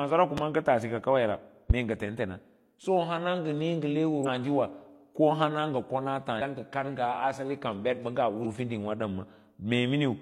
maasora kuma nga taa kawai ran ga tentens so ko hana nga nii nga le urwaago taadinawa o hana nga kona laadiwa nga kad ngaa asali ngan betbangga u fiding we dam mee mmiu